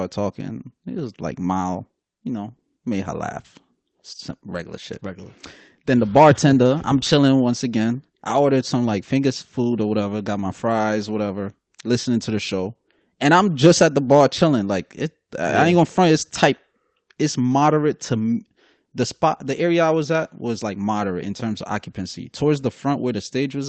talking. It was like mild, you know, made her laugh. Some regular shit. Regular. Then the bartender, I'm chilling once again. I ordered some like fingers food or whatever. Got my fries, whatever. Listening to the show, and I'm just at the bar chilling. Like it, yeah. I ain't gonna front. It's type, it's moderate to the spot. The area I was at was like moderate in terms of occupancy. Towards the front where the stage was